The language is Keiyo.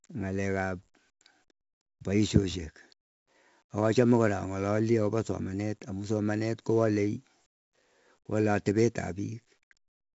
ng'alek ap, paisyosyek. Akachame kora ang'alalii akopa somsnet kowalei, wale atepet ap piik.